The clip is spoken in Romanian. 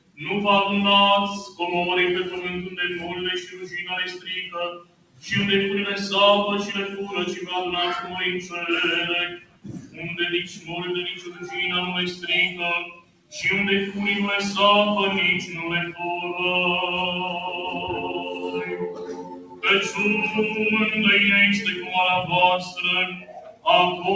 vă adunați, comorii pe pământ unde molile și rugina le strică, și unde furile sapă și le fură, și vă adunați comorii în unde nici molile, nici nu le strică, și unde furii nu le sapă, nici nu le fură. Căci unde este comoara voastră, acolo